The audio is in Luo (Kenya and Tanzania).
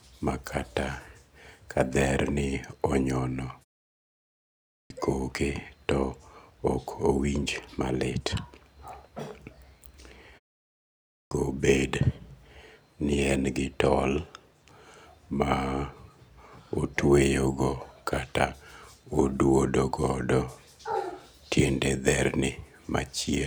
ma kata adher ni onyono koke to ok owinj malit. bed ni en gi tol ma otweyogo kata oduodo godo tiende dher ni amchien